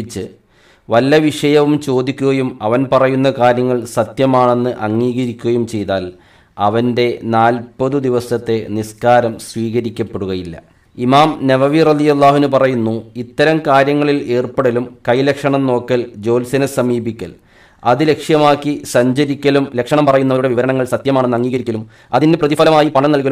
വല്ല വിഷയവും ചോദിക്കുകയും അവൻ പറയുന്ന കാര്യങ്ങൾ സത്യമാണെന്ന് അംഗീകരിക്കുകയും ചെയ്താൽ അവൻ്റെ നാൽപ്പത് ദിവസത്തെ നിസ്കാരം സ്വീകരിക്കപ്പെടുകയില്ല ഇമാം നവവി റലി അള്ളാഹുവിന് പറയുന്നു ഇത്തരം കാര്യങ്ങളിൽ ഏർപ്പെടലും കൈലക്ഷണം നോക്കൽ ജ്യോത്സ്യനെ സമീപിക്കൽ അത് ലക്ഷ്യമാക്കി സഞ്ചരിക്കലും ലക്ഷണം പറയുന്നവരുടെ വിവരണങ്ങൾ സത്യമാണെന്ന് അംഗീകരിക്കലും അതിന് പ്രതിഫലമായി പണം നൽകലും